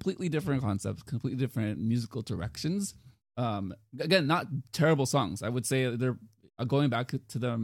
completely different concepts, completely different musical directions. Um, again, not terrible songs. I would say they're uh, going back to them